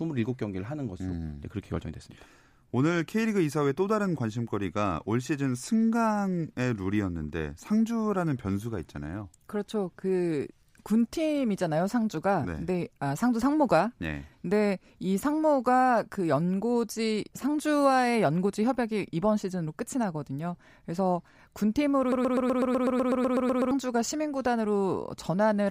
27경기를 하는 것으로 음. 그렇게 결정이 됐습니다. 오늘 K리그 이사회 또 다른 관심거리가 올 시즌 승강의 룰이었는데 상주라는 변수가 있잖아요. 그렇죠. 그 군팀이잖아요, 상주가. 네. 근데 아, 상주 상모가 네. 근데 이상모가그 연고지 상주와의 연고지 협약이 이번 시즌으로 끝이 나거든요. 그래서 군팀으로 상주가 시민구단으로 전환을